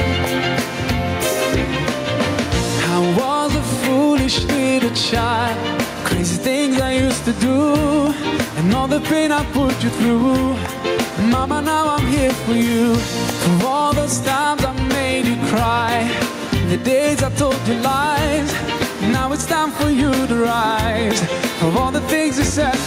things I used to do And all the pain I put you through Mama, now I'm here for you For all those times I made you cry The days I told you lies Now it's time for you to rise For all the things you